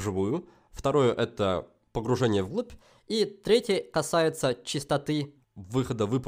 вживую. Второе – это погружение вглубь. И третье касается чистоты выхода